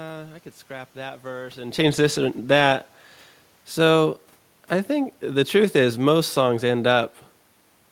I could scrap that verse and change this and that. So I think the truth is most songs end up